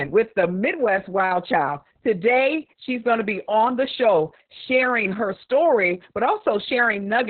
with the Midwest Wild Child? Today, she's going to be on the show sharing her story, but also sharing nuggets